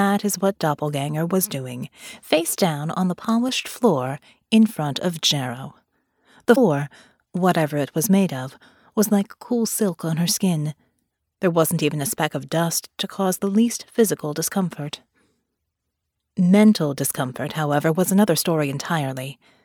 that is what Doppelgaenger was doing, face down on the polished floor in front of Jarrow. The floor, whatever it was made of, was like cool silk on her skin. There wasn't even a speck of dust to cause the least physical discomfort. Mental discomfort, however, was another story entirely.